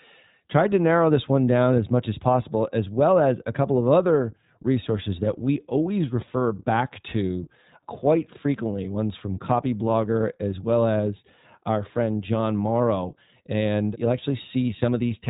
tried to narrow this one down as much as possible, as well as a couple of other resources that we always refer back to quite frequently. One's from Copyblogger, as well as our friend John Morrow. And you'll actually see some of these